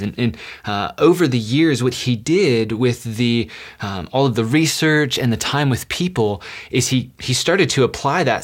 And, and uh, over the years, what he did with the um, all of the research and the time with people is he he started to apply that